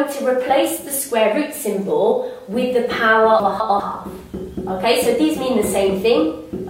to replace the square root symbol with the power of a half. Okay, so these mean the same thing,